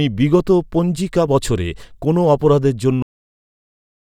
বিগত পঞ্জিকা বছরে কোনো অপরাধের জন্য